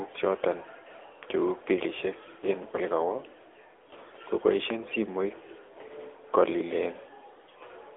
choton cheuu pilisiek en olegawo ih kobaishien simoit kolilen,